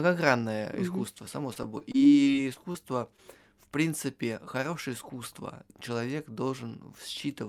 Многогранное угу. искусство, само собой. И искусство, в принципе, хорошее искусство человек должен считывать